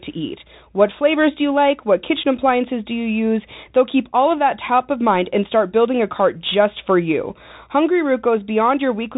to eat. What flavors do you like? What kitchen appliances do you use? They'll keep all of that top of mind and start building a cart just for you. Hungryroot goes beyond your weekly